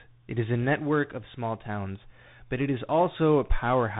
it is a network of small towns, but it is also a powerhouse